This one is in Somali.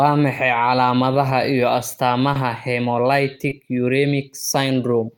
Waa maxay calaamadaha iyo astaamaha Hemolytic uremic syndrome?